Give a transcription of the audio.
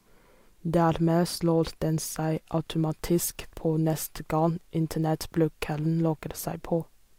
Dermed slår den seg automatisk på neste gang internettbrukeren logger seg på.